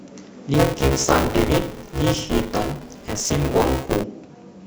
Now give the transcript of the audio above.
Lim Kim San David Leo Hee Tong and Sim Wong Hoo